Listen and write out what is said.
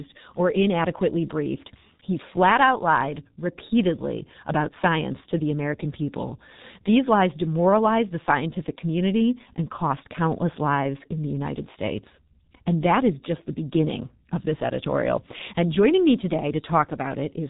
or inadequately briefed. He flat out lied repeatedly about science to the American people. These lies demoralized the scientific community and cost countless lives in the United States. And that is just the beginning of this editorial. And joining me today to talk about it is